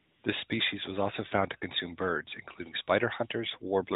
This species was also found to consume birds, including: spiderhunters, warblers,